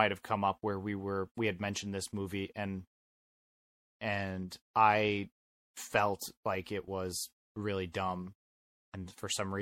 have come up where we were we had mentioned this movie and and i felt like it was really dumb and for some